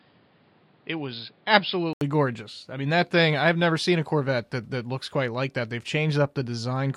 It was absolutely gorgeous. I mean, that thing, I've never seen a Corvette that, that looks quite like that. They've changed up the design